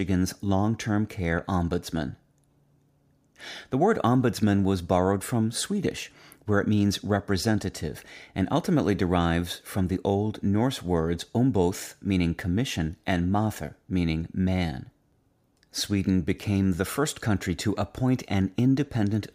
Michigan's long term care ombudsman. The word ombudsman was borrowed from Swedish, where it means representative, and ultimately derives from the Old Norse words umboth, meaning commission, and mather, meaning man. Sweden became the first country to appoint an independent